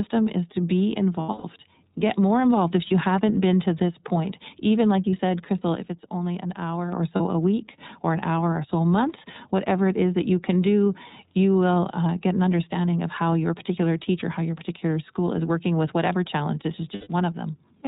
system, is to be involved get more involved if you haven't been to this point. Even like you said, Crystal, if it's only an hour or so a week or an hour or so a month, whatever it is that you can do, you will uh, get an understanding of how your particular teacher, how your particular school is working with whatever challenge. This is just one of them.